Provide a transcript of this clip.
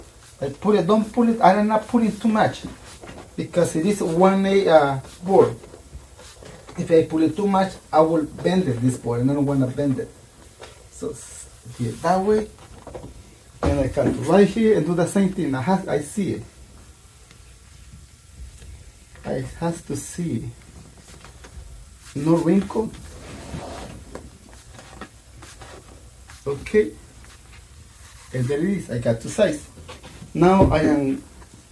I pull it, don't pull it, I'm not pulling too much because it is one uh, board. If I pull it too much, I will bend it, this board, and I don't want to bend it. So here, that way, and I cut right here and do the same thing. I, have, I see it. I have to see. No wrinkle. Okay. And there it is. I got two sides. Now I am